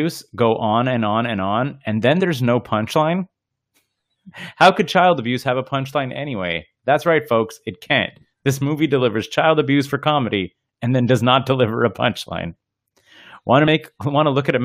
abuse go on and on and on, and then there's no punchline. How could child abuse have a punchline anyway? That's right, folks. It can't. This movie delivers child abuse for comedy and then does not deliver a punchline. Want to make want to look at a